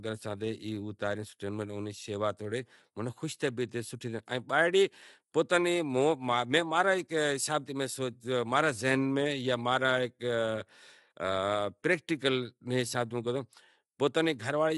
ماں را ہیک حساب میں تھی میں سوچیو کہ ماں رے ذہن میں